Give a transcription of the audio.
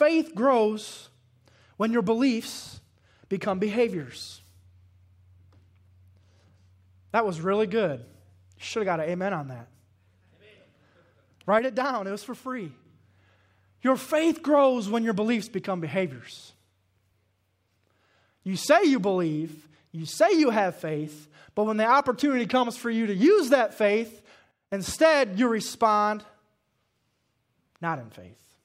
faith grows when your beliefs become behaviors. That was really good. You should have got an amen on that. Amen. Write it down, it was for free. Your faith grows when your beliefs become behaviors. You say you believe, you say you have faith, but when the opportunity comes for you to use that faith, instead you respond not in faith.